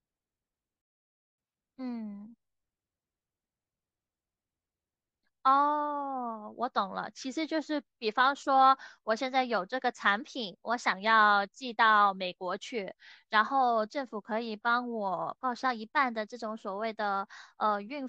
嗯。哦，我懂了。其实就是，比方说，我现在有这个产品，我想要寄到美国去，然后政府可以帮我报销一半的这种所谓的呃运